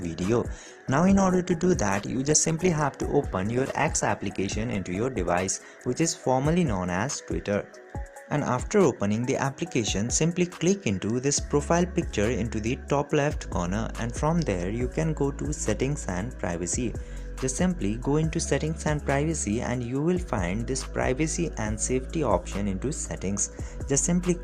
video. Now in order to do that, you just simply have to open your X application into your device which is formally known as Twitter and after opening the application simply click into this profile picture into the top left corner and from there you can go to settings and privacy. Just simply go into settings and privacy and you will find this privacy and safety option into settings. Just simply